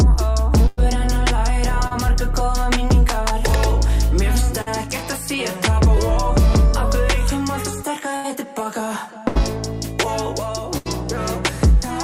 tilbaka Wow, wow